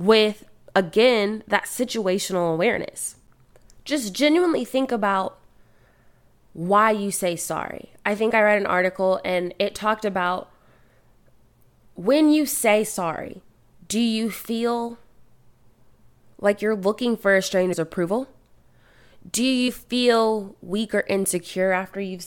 with again that situational awareness. Just genuinely think about why you say sorry. I think I read an article and it talked about when you say sorry, do you feel like you're looking for a stranger's approval? Do you feel weak or insecure after you've